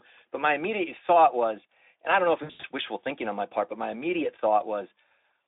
But my immediate thought was, and I don't know if it was just wishful thinking on my part, but my immediate thought was,